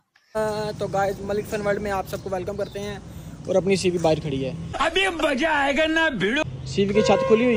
हां तो guys Malik fun world में आप सबको वेलकम करते हैं और अपनी सीवी बाहर खड़ी है अभी मजा आएगा ना भिड़ो सीवी की छत खुली हुई